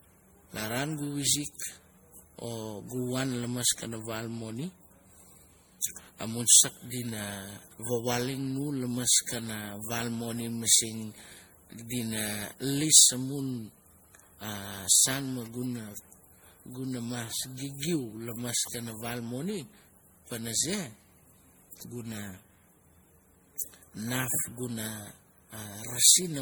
La raan gu wizik o, gu waan lamaskana vaal moni. amun sak dina vawaaling nu. lamaskana vaal moni. Masing. dina lis amun saan. maguna maas gigiu lamaskana vaal moni. panaze guna naaf guna rasin